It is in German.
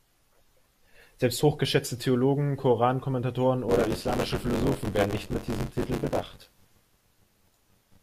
Selbst hochgeschätzte Theologen, Koran-Kommentatoren oder islamische Philosophen werden nicht mit diesem Titel bedacht.